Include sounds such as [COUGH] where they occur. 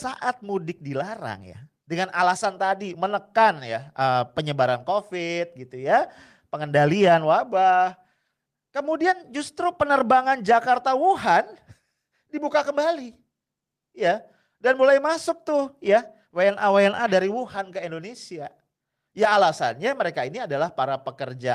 saat mudik dilarang ya, dengan alasan tadi menekan ya uh, penyebaran COVID gitu ya, pengendalian wabah. Kemudian justru penerbangan Jakarta Wuhan [LAUGHS] dibuka kembali. Ya, dan mulai masuk tuh ya WNA WNA dari Wuhan ke Indonesia. Ya alasannya mereka ini adalah para pekerja